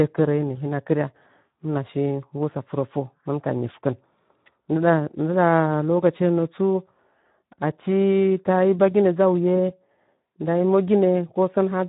dəkkərənə hɨna kɨ ya hɨmɨna shi nggosə a furə fo hɨmɨn ka nyifkɨh ndɨɗa ndɨɗa lokace nətsu achi tali baginə dzɨ a wuye ndai mogɨnə ko sən ha